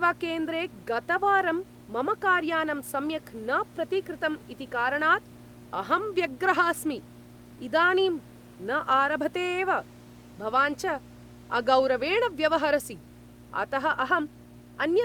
सेवाकेन्द्रे गतवारं मम कार्यानं सम्यक् न प्रतिकृतम् इति कारणात् अहं व्यग्रः अस्मि, इदानीं न आरभते एव, भवान् च अगौरवेण व्यवहरसि, अतः अहम् अन्यत्